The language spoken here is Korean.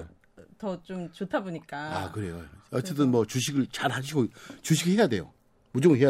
네. 더좀 좋다 보니까 아 그래요. 어쨌든 뭐 주식을 잘 하시고 주식 해야 돼요. 무조건 해야